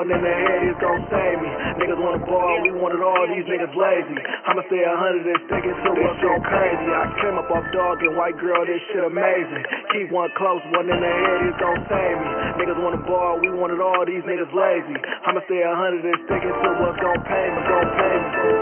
one in the head. It's gon' save me. Niggas want a ball. We want it all. These niggas lazy. I'ma stay a hundred and stick it till this shit crazy. I came up off dog and white girl. This shit amazing. Keep one close, one in the head. It's gon' save me. Niggas want a ball. We want it all. These niggas lazy. I'ma stay a hundred and stick it till what's gon' pay me. Gon' pay me.